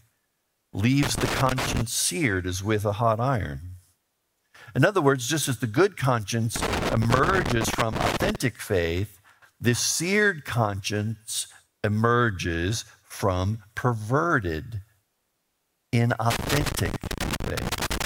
leaves the conscience seared as with a hot iron. In other words, just as the good conscience emerges from authentic faith, this seared conscience emerges from perverted, inauthentic faith.